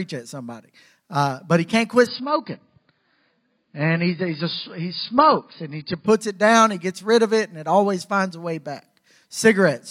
at somebody. Uh, but he can't quit smoking. And he's, he's a, he smokes and he puts it down, he gets rid of it, and it always finds a way back. Cigarettes,